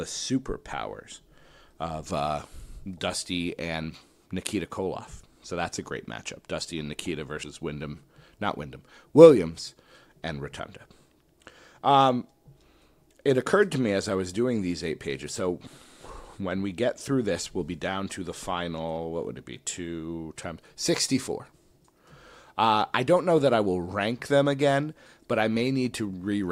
superpowers of uh, Dusty and Nikita Koloff. So that's a great matchup. Dusty and Nikita versus Wyndham, not Wyndham, Williams and Rotunda. Um, it occurred to me as I was doing these eight pages. So when we get through this, we'll be down to the final, what would it be, two times 64. Uh, I don't know that I will rank them again, but I may need to re